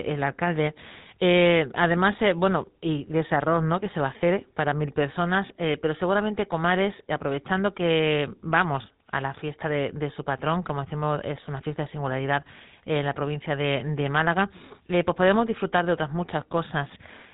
el alcalde. Eh, además, eh, bueno, y de ese arroz, ¿no? Que se va a hacer para mil personas, eh, pero seguramente Comares, aprovechando que vamos a la fiesta de, su patrón, como decimos, es una fiesta de singularidad en la provincia de, Málaga, pues podemos disfrutar de otras muchas cosas.